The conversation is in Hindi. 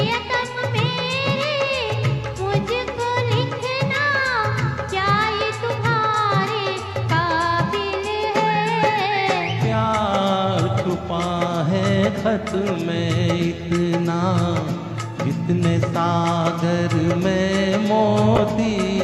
खत में इतना कितने सागर में मोती